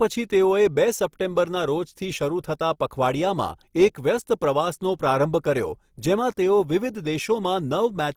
તેઓએ બે સપ્ટેમ્બરના રોજથી શરૂ થતા પખવાડિયામાં એક વ્યસ્ત પ્રવાસનો પ્રારંભ કર્યો, જેમાં તેઓ વિવિધ દેશોમાં નવ મેચો